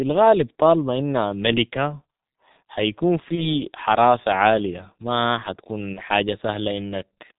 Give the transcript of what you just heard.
الغالب طالما إنها ملكة حيكون في حراسة عالية، ما حتكون حاجة سهلة إنك